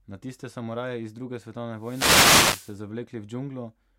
Na tiste samuraje iz druge svetovne vojne, ki so se zavlekli v džunglo